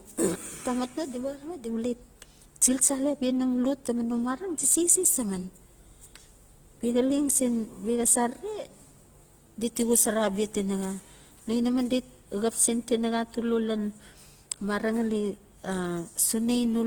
tamat di se eses taman. Bia xa leng sin biaxa sarere di ti xosora abia tinaxa, no inemen oli xap sin tinaxa tulo lan mareng ngali o sunei no